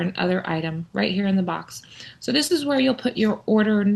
another item right here in the box. So this is where you'll put your order